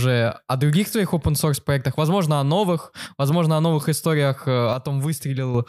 уже о других твоих open source проектах, возможно, о новых, возможно, о новых историях, э, о том, выстрелил,